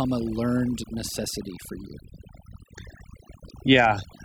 a learned necessity for you. Yeah.